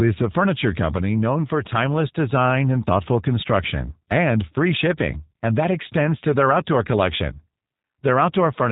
is a furniture company known for timeless design and thoughtful construction and free shipping, and that extends to their outdoor collection. Their outdoor